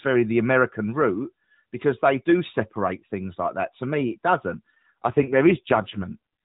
very the American route because they do separate things like that. To me, it doesn't. I think there is judgment.